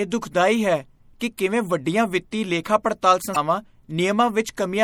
ਇਹ ਦੁਖਦਾਈ ਹੈ ਕਿ ਕਿਵੇਂ ਵੱਡੀਆਂ ਵਿੱਤੀ ਲੇਖਾਪੜਤਾਲ ਸੰਸਥਾਵਾਂ ਨਿਯਮਾਂ ਵਿੱਚ ਕਮੀਆਂ